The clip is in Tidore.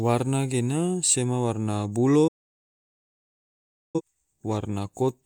warna gena, sema warna bulo, warna kotu,